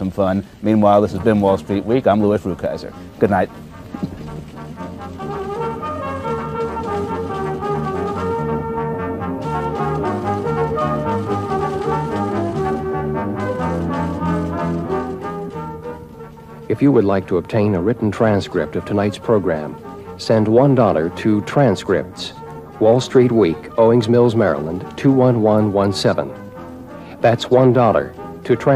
some fun. Meanwhile, this has been Wall Street Week. I'm Louis Rukeyser. Good night. If you would like to obtain a written transcript of tonight's program, send $1 to transcripts Wall Street Week, Owings Mills, Maryland, 21117. That's $1 to